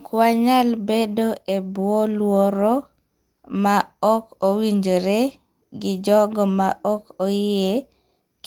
wanyal bedo e bwo luoro ma ok owinjore gi jogo ma ok oyie